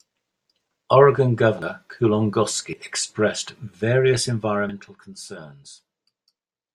Oregon Governor Kulongoski expressed various environmental concerns.